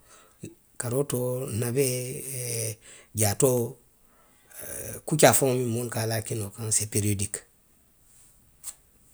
karootoo, nawee, jaatoo, ee kuccaa faŋo moolu ka a laa kinoo kaŋ se periyoodiki,.